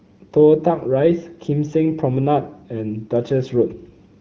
Toh Tuck Rise Kim Seng Promenade and Duchess Road